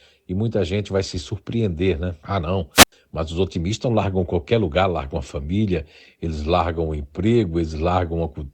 E muita gente vai se surpreender, né? Ah, não. Mas os otimistas largam qualquer lugar, largam a família, eles largam o emprego, eles largam a